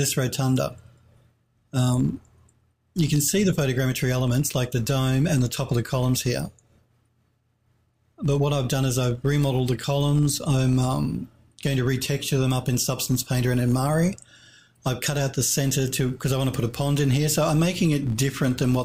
rotunda. Um, you can see the photogrammetry elements like the dome and the top of the columns here. But what I've done is I've remodeled the columns. I'm um, going to retexture them up in Substance Painter and in Mari. I've cut out the center to because I want to put a pond in here. So I'm making it different than what